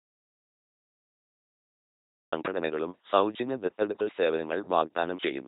സംഘടനകളും സൗജന്യ ദത്തെടുക്കൽ സേവനങ്ങൾ വാഗ്ദാനം ചെയ്യുന്നു.